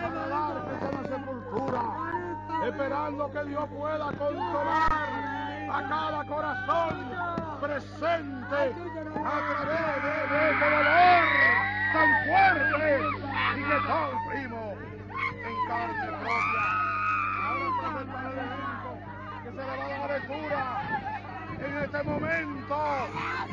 para darte de la sepultura, esperando que Dios pueda controlar a cada corazón presente a través de este dolor tan fuerte y que todos lo sufrimos en carne propia. Ahora presentaré el elenco que se le va a la lectura en este momento.